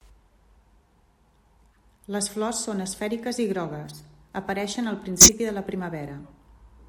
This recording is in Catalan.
Les flors són esfèriques i grogues, apareixen al principi de la primavera.